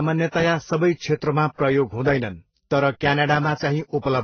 सामान्यतया सबै क्षेत्रमा प्रयोग हुँदैनन्, तर क्यानाडामा चाहिँ उपलब्ध